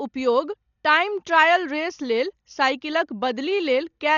उपयोग, time trial race लेल, साइकिलक बदली लेल कयल